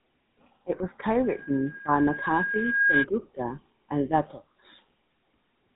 It was co-written by McCarthy, Sen-Gupta and Vatoff.